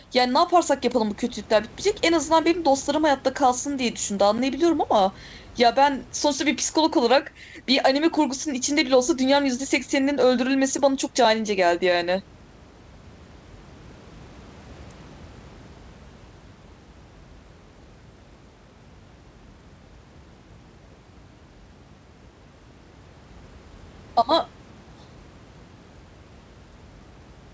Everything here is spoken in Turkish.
Yani ne yaparsak yapalım bu kötülükler bitmeyecek. En azından benim dostlarım hayatta kalsın diye düşündü anlayabiliyorum ama ya ben sonuçta bir psikolog olarak bir anime kurgusunun içinde bile olsa dünyanın yüzde sekseninin öldürülmesi bana çok canice geldi yani. Ama